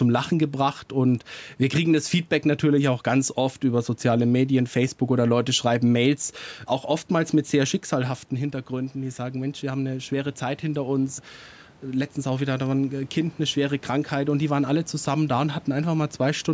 zum Lachen gebracht und wir kriegen das Feedback natürlich auch ganz oft über soziale Medien, Facebook oder Leute schreiben Mails, auch oftmals mit sehr schicksalhaften Hintergründen, die sagen, Mensch, wir haben eine schwere Zeit hinter uns. Letztens auch wieder da war ein Kind eine schwere Krankheit und die waren alle zusammen da und hatten einfach mal zwei Stunden